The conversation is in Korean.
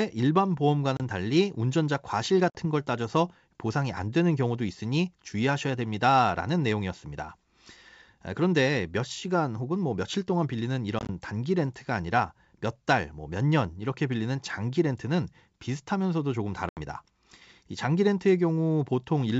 일반 보험과는 달리 운전자 과실 같은 걸 따져서 보상이 안 되는 경우도 있으니 주의하셔야 됩니다. 라는 내용이었습니다. 아, 그런데 몇 시간 혹은 뭐 며칠 동안 빌리는 이런 단기 렌트가 아니라 몇 달, 뭐 몇 년 이렇게 빌리는 장기 렌트는 비슷하면서도 조금 다릅니다. 이 장기 렌트의 경우 보통